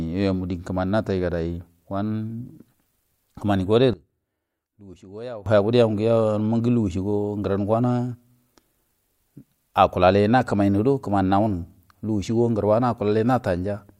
dai yo yonge kimani natiggade n kimani goedi wo yau hagudu yau lugu cigo ngaran nafti go haini ngi kimani nan gode di gur wani acul le yanan ja